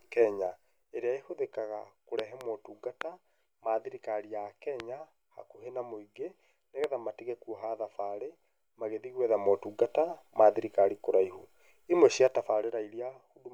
Kenya, ĩrĩa ĩhũthĩkaga kũrehe motungata ma thirikari ya Kenya hakuhĩ na mũingĩ, nĩgetha matige kuoha thabarĩ magĩthi gwetha motungata mathirikari kũraihu, imwe cia tabarĩra iria Huduma